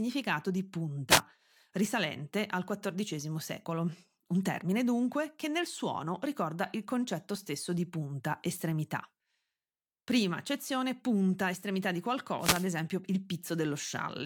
significato di punta, risalente al XIV secolo. Un termine dunque che nel suono ricorda il concetto stesso di punta, estremità. Prima accezione, punta, estremità di qualcosa, ad esempio il pizzo dello scialle.